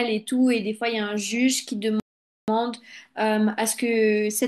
et tout, et des fois, il y a un juge qui demande euh, à ce que cette